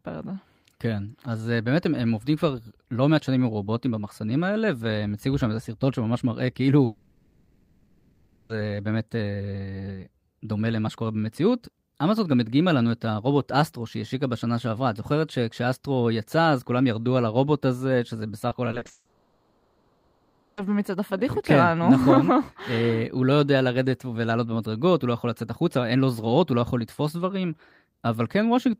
את זה. כן, אז uh, באמת הם, הם עובדים כבר לא מעט שנים עם רובוטים במחסנים האלה, והם הציגו שם איזה סרטון שממש מראה כאילו זה באמת uh, דומה למה שקורה במציאות, אמזון גם הדגימה לנו את הרובוט אסטרו שהיא השיקה בשנה שעברה. את זוכרת שכשאסטרו יצא אז כולם ירדו על הרובוט הזה, שזה בסך הכל אלקסה במצעד הפדיחות כן, שלנו. נכון. uh, הוא לא יודע לרדת ולעלות במדרגות, הוא לא יכול לצאת החוצה, אין לו זרועות, הוא לא יכול לתפוס דברים. אבל כן וושינגטון,